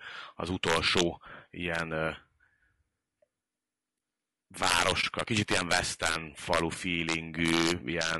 az utolsó ilyen városka, kicsit ilyen western falu feelingű, ilyen